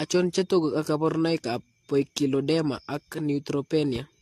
Achon chetogu ak kaborunoik ab poikilodema ak neutropenia